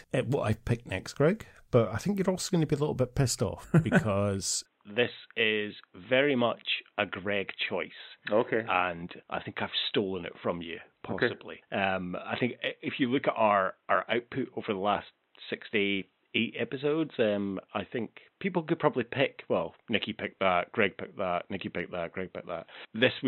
at what I've picked next, Greg, but I think you're also going to be a little bit pissed off because this is very much a Greg choice. Okay. And I think I've stolen it from you, possibly. Okay. Um, I think if you look at our, our output over the last 60, eight episodes. Um, I think people could probably pick. Well, Nikki picked that, Greg picked that, Nikki picked that, Greg picked that. This